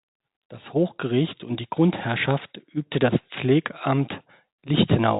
Das Hochgericht und die Grundherrschaft übte das Pflegamt Lichtenau